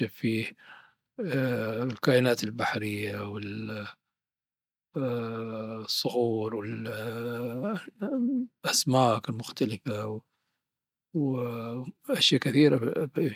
فيه الكائنات البحرية والصخور والأسماك المختلفة وأشياء كثيرة في